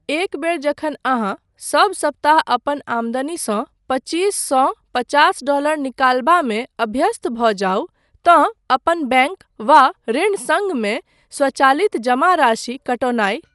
एक बेर जखन अहाँ सब सप्ताह अपन आमदनीसँ पच्चीस सँ पचास डॉलर निकालबामे अभ्यस्त भऽ जाउ तँ अपन बैङ्क वा ऋण सङ्घ मे स्वचालित जमा राशि कटौनाइ